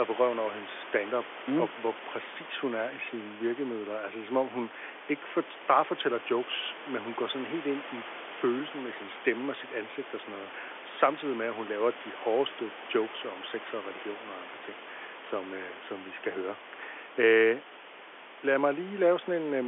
på røven over hendes stand-up, mm. og hvor præcis hun er i sine virkemidler. Altså, det er, som om hun ikke for, bare fortæller jokes, men hun går sådan helt ind i følelsen med sin stemme og sit ansigt og sådan noget. Samtidig med, at hun laver de hårdeste jokes om sex og religion og andre ting, som, øh, som vi skal høre. Øh, lad mig lige lave sådan en øh,